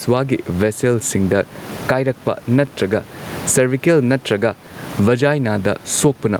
ꯚꯦꯁꯦꯜꯁꯤꯡꯗ ꯀꯥꯢꯔꯛꯄ ꯅꯠꯇ꯭ꯔꯒ ꯁꯔꯚꯤꯀꯦꯜ ꯅꯠꯇ꯭ꯔꯒ ꯚꯖꯥꯢꯅꯥꯗ ꯁꯣꯛꯄꯅ